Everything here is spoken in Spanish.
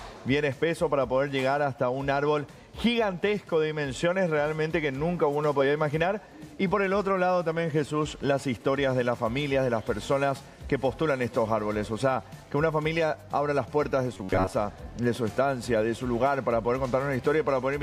bien espeso para poder poder llegar hasta un árbol gigantesco de dimensiones realmente que nunca uno podía imaginar. Y por el otro lado también, Jesús, las historias de las familias, de las personas que postulan estos árboles. O sea, que una familia abra las puertas de su casa, de su estancia, de su lugar, para poder contar una historia, para poder